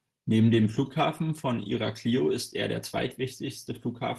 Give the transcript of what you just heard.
Neben dem Flughafen von Iraklio ist er der zweitwichtigste Flughafen